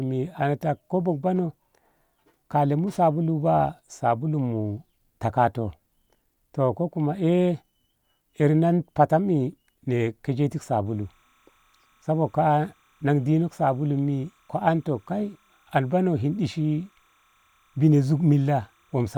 akai kobo ko ne kalemu sabulu ba a sabulum mu takatau to ka kuma ae erina fetene kaje tu sabulum saboka. a ino sabulum eh ka anto kai an bono hinɗi shi wanke ka zuk milla min